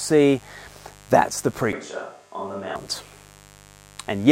see, that's the preacher on the Mount. And